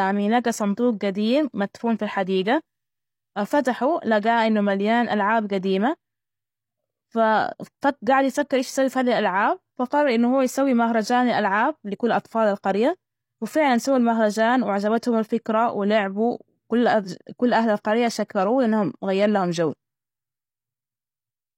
سامي، لجى صندوق قديم مدفون في الحديجة، وفتحوا لجاه، إنه مليان ألعاب جديمة، ف جاعد يفكر ايش يسوي في هذه الألعاب؟ فقرر إنه هو يسوي مهرجان الألعاب لكل أطفال القرية، وفعلا سوى المهرجان، وعجبتهم الفكرة، ولعبوا كل أهل القرية شكروه لأنهم غير لهم جو.